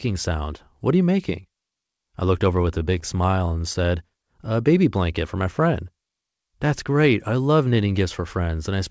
sound. What are you making? I looked over with a big smile and said, A baby blanket for my friend. That's great. I love knitting gifts for friends, and I